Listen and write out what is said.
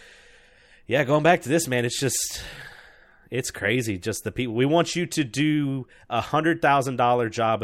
yeah, going back to this, man, it's just it's crazy. Just the people we want you to do a hundred thousand dollar job